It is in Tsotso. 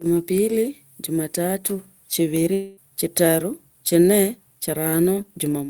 Jumapili, jumatatu chibili, chitaru, chinne, chirano, jumamosi.